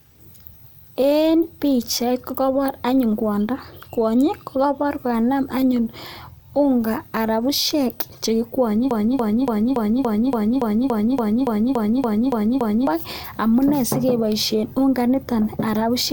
eng pichait kokaipor kwondo nename unga anan pushek chekikwanye amune sekepaishe unga nito